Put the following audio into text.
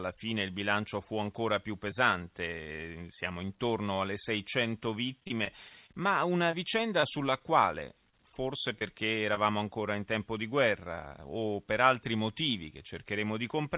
alla fine il bilancio fu ancora più pesante. Siamo intorno alle 600 vittime, ma una vicenda sulla quale forse perché eravamo ancora in tempo di guerra o per altri motivi che cercheremo di